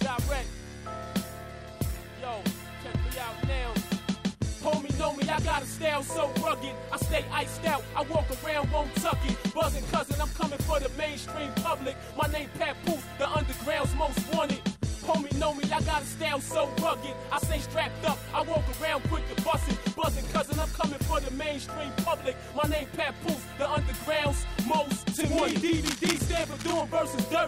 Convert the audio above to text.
direct. Yo, check me out now. Homie, know me, I got a style so rugged. I stay iced out, I walk around, won't tuck it. Buzzin' cousin, I'm coming for the mainstream public. My name Papoose, the underground's most wanted. Homie, know me, I got a style so rugged. I stay strapped up, I walk around quick to bust it mainstream public. My name Pat the underground's most to me. On DVD stand for doing verses dirty.